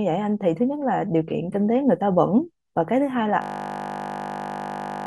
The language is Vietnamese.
vậy anh thì thứ nhất là điều kiện kinh tế người ta vững và cái thứ hai là ở